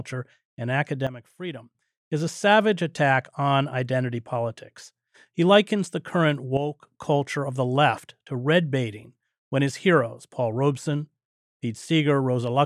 Culture, and Academic Freedom, is a savage attack on identity politics. He likens the current woke culture of the left to red baiting when his heroes, Paul Robeson, Pete Seeger, Rosa